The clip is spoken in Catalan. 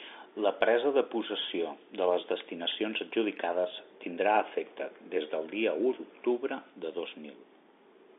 La presa de possessió de les destinacions adjudicades tindrà efecte des del dia u d'octubre de dos mil.